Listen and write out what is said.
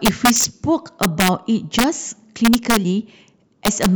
if we spoke about it just clinically as a